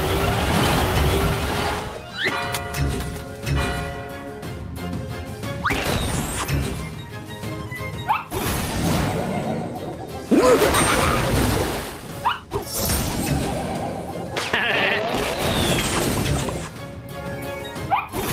Woo!